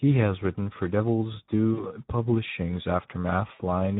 He has written for Devil's Due Publishing's Aftermath line